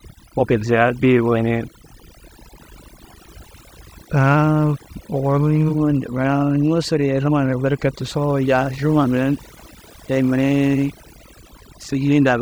wôkid ziyaar biyi goyi ŋeeg. ŋunusur yeriŋore berker tigisoo cašooŋa te mire